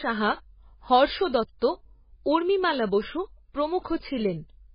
সাহা, হর্ষ দত্ত, ঊর্মিমালা বসু, প্রমুখ ছিলেন